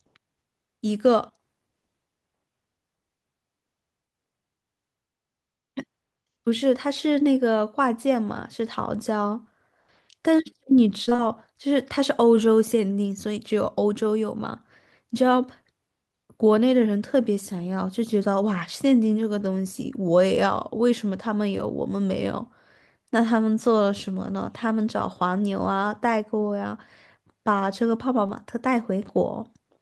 一个。不是，它是那个挂件嘛，是桃胶，但是你知道，就是它是欧洲限定，所以只有欧洲有嘛。你知道，国内的人特别想要，就觉得哇，现金这个东西我也要，为什么他们有我们没有？那他们做了什么呢？他们找黄牛啊、代购呀、把这个泡泡玛特带回国。